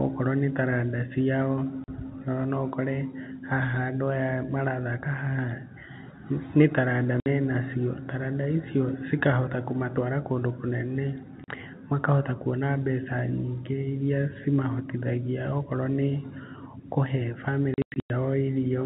okorwo nĩ taranda ciao, ona no ũkore haha andũ aya marathaka haha nĩ taranda menacio. Taranda icio cikahota kũmatwara kũndũ kũnene, makahota kuona mbeca nyingĩ iria cimahotithagia okorwo nĩ kũhe bamĩrĩ ciao irio